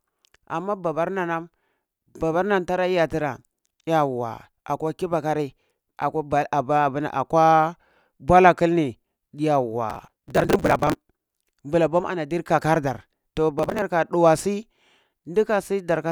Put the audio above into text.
amma babarna nam, babarna tira ya tira yauwa akwa kibakari akwa bolakil ni yauwa dar ndir nabula bam, mbulabam ani ndir kakar dar, to bana ye ka duwa si ndika si